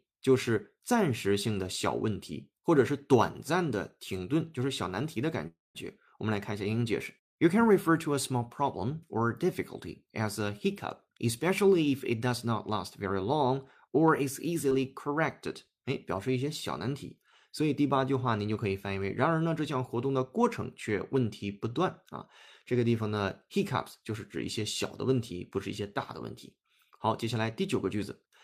就是。暂时性的小问题，或者是短暂的停顿，就是小难题的感觉。我们来看一下英语解释：You can refer to a small problem or difficulty as a hiccup, especially if it does not last very long or is easily corrected。哎，表示一些小难题。所以第八句话您就可以翻译为：然而呢，这项活动的过程却问题不断啊。这个地方的 hiccups 就是指一些小的问题，不是一些大的问题。好，接下来第九个句子。